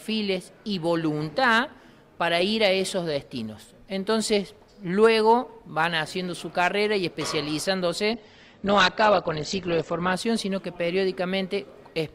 perfiles y voluntad para ir a esos destinos. Entonces, luego van haciendo su carrera y especializándose, no acaba con el ciclo de formación, sino que periódicamente